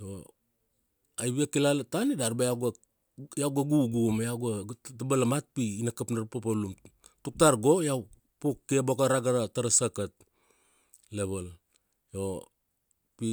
Io aivia kilala tana dar ba iau ga, iau ga gugu ma iau ga balamat pi ina kap na ra papalum tuk tar go iau puakia boko ara tara, tara sakat leval. Pi